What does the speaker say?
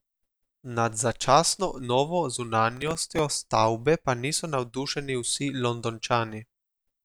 Nad začasno novo zunanjostjo stavbe pa niso navdušeni vsi Londončani.